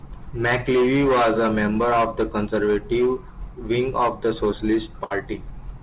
McLevy was a member of the conservative wing of the Socialist Party.